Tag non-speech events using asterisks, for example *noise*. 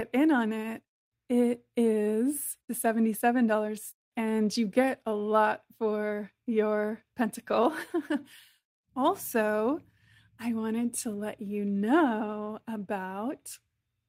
in on it. It is the $77, and you get a lot for your pentacle. *laughs* also, I wanted to let you know about